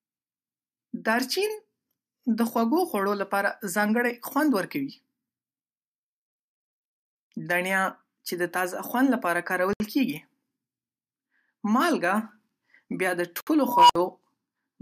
دارچین د خوږو خوړو لپاره ځانګړی خوند ورکوي، دڼیا چې د تازه خوند لپاره کارول کېږي، مالګه بیا د ټولو خوړو